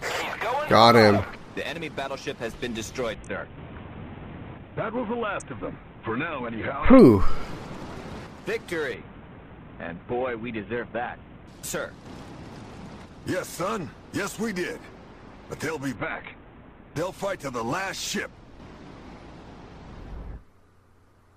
Got him. The enemy battleship has been destroyed, sir. That was the last of them. For now, anyhow. Whew. Victory. And boy, we deserve that. Sir. Yes, son. Yes, we did. But they'll be back. They'll fight to the last ship.